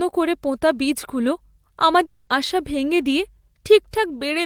করে পোঁতা বীজগুলো আমাদের আশা ভেঙে দিয়ে ঠিকঠাক বেড়ে